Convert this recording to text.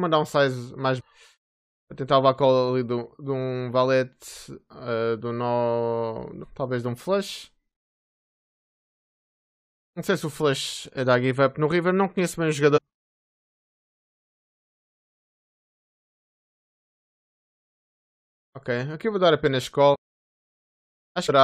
mandar um size mais para tentar levar cola ali de, de um valete uh, do nó. No... do talvez de um flush. Não sei se o flush é da give up no River, não conheço bem o jogador. Ok, aqui vou dar apenas call. Acho terá